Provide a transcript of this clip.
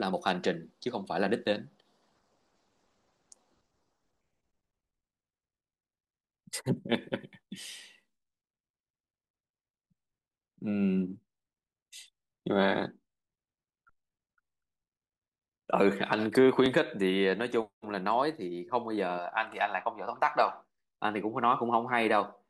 là một hành trình chứ không phải là đích đến Ừ, nhưng mà ừ, anh cứ khuyến khích thì nói chung là nói thì không bao giờ anh thì anh lại không giỏi tóm tắt đâu anh thì cũng có nói cũng không hay đâu